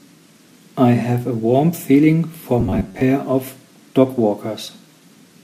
I have a warm feeling for my pair of dogwalkers.